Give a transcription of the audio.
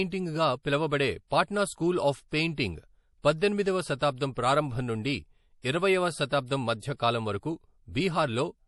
పెయింటింగ్'గా పిలవబడే Patna school of painting పద్దెనిమిదవ శతాబ్దం ప్రారంభం నుండి ఇరవై వ శతాబ్దం మధ్య కాలం వరకు బీహార్లో